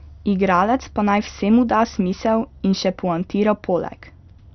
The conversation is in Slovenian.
Igralec pa naj vsemu da smisel in še poantira poleg ...